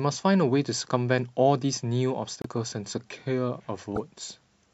must find a way to circumvent all these new obstacles and secure our votes